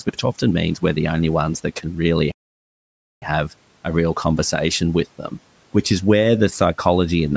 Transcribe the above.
which often means we're the only ones that can really have a real conversation with them, which is where the psychology and